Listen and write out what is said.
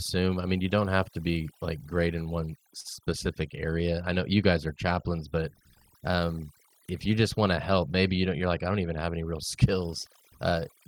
assume. I mean, you don't have to be like great in one specific area. I know you guys are chaplains, but um, if you just want to help, maybe you don't. You're like, I don't even have any real skills. Uh,